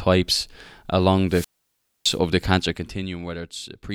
types, along of the cancer continuum, whether it's pre